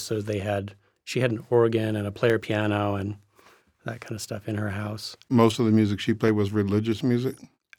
so they had she had an organ and a player piano and that kind of stuff in her house. Most of the music she played was religious music.